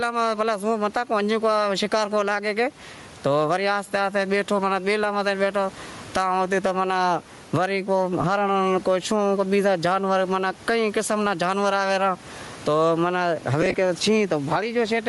متاں کو شکار لاگے کہ تو وری آہستے آہستے بیٹھو کہ بیلاں ماتھے بیٹھو کہ وری کو ہنرنڑ کو شوں کو بیزا جانور مناں کئی قسم را جانور آئے رہیا مناں ہوے شینہں تو بھاری گیو